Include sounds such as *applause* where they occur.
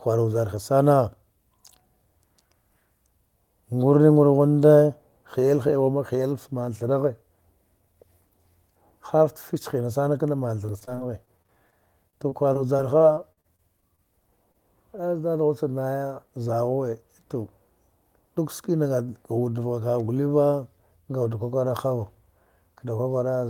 kwar vjarha sana ngur ni gura ghu nde ni gura ghu nde hi’il hi’a ghwa hi’il fta manthara ghe harffta fich hina sanak na manthara sana ghe tuk war vjarha az dad ghu cha naya zaɗaghuwe tu duk skina nga da wud vgha kagh guliva ngawud da kwakwara hava *hesitation* *unintelligible*